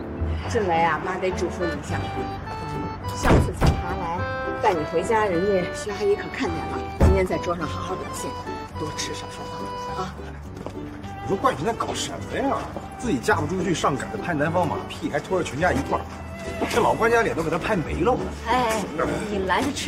进来啊，妈得嘱咐你一下。上次警察来带你回家，人家徐阿姨可看见了。今天在桌上好好表现，多吃少说话啊。你说冠群在搞什么呀？自己嫁不出去，上赶着拍男方马屁，还拖着全家一块儿，这老官家脸都给他拍没了。哎，你们来这吃